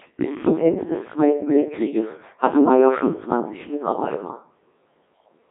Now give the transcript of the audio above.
Bis zum Ende des Zweiten Weltkrieges hatte Meyer schon zwanzig Mitarbeiter.